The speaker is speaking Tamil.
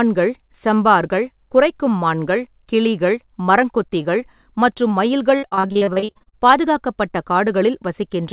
மான்கள், சாம்பார்கள், குரைக்கும் மான்கள், கிளிகள், மரங்கொத்திகள் மற்றும் மயில்கள் ஆகியவை பாதுகாக்கப்பட்ட காடுகளில் வசிக்கின்றன.